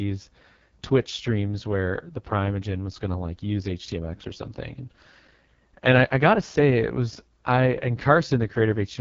these Twitch streams where the Primeagen was gonna like use HTMX or something, and and I, I gotta say it was I and Carson, the creator of HTMX,